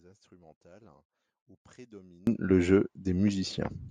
instrumental, où prédomine le jeu des musiciens.